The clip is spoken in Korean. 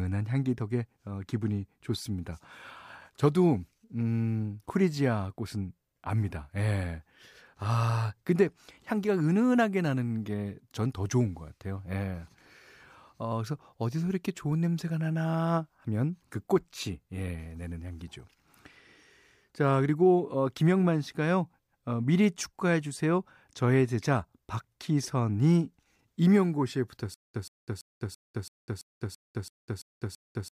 향기 덕에 어, 기분이 좋습니다. 저도 음, 후리지아 꽃은 압니다. 예. 아, 근데 향기가 은은하게 나는 게 전 더 좋은 것 같아요. 예. 어, 그래서 어디서 이렇게 좋은 냄새가 나나 하면 그 꽃이, 예, 내는 향기죠. 자, 그리고, 어, 김영만 씨가요, 어, 미리 축하해주세요. 저의 제자 박희선이 임용고시에 붙었어요.